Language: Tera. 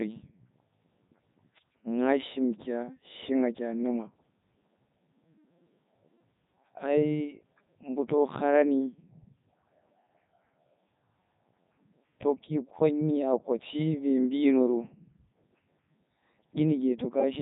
nga shim kya shi nga kya numa? ai mbuu to kharan to ki qwanyi aa kochi aakochi ve nmbinoro dyi nuge to ka